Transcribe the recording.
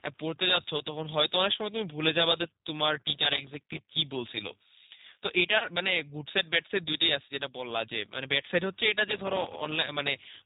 আহ, পড়তে যাচ্ছ তখন হয়তো অনেক সময় তুমি ভুলে যাবা যে তোমার টিচার এক্স্যাক্টলি কি বলছিল তো এটার মানে গুড সাইড ব্যাড সাইড দুইটাই আছে যেটা বললা যে মানে ব্যাড সাইড হচ্ছে এটা যে ধরো অনলাইন মানে